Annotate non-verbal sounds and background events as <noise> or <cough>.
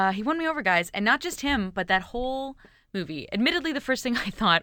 he won me over guys and not just him, but that whole movie. Admittedly, the first thing <laughs> I thought